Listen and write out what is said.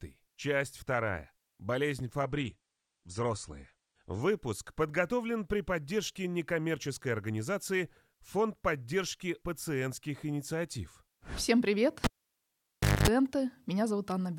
Часть 2. Болезнь Фабри. Взрослые. Выпуск подготовлен при поддержке некоммерческой организации Фонд поддержки пациентских инициатив. Всем привет, «Пациенты», меня зовут Анна